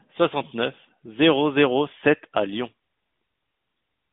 soixante-neuf, zéro zéro sept à Lyon